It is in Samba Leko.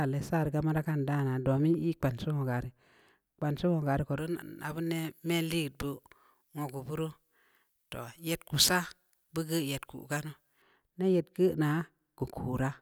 lessu aah rii ga dan da naa, domin ii kpansi wogaa rii, kpansii woga rii ko rii abu mell ligeud wogu ruu, toh! Yed kussaa, bu geu yed kuh kanu, nda yed geu naa, geu koraa,